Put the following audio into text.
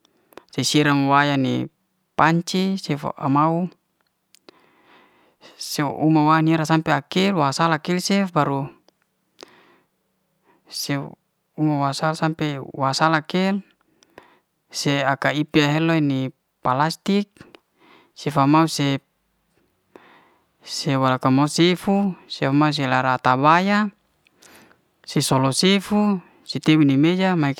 se siram wa'yang ni panci cefa am'mau se umwa way' nira sampe ak'kebas salak'ke cef baru umu wa'sal sampe wa'salak ke se ak'a ip'te hel'loi ni palastik cef fa'mau cef se wa la'ka mo cef sifu se ma se'lara ra ta wa'ya si so'lo sifu se ti'wi ni meja